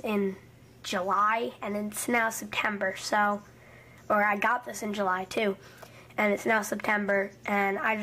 in July and it's now September, so, or I got this in July too, and it's now September, and I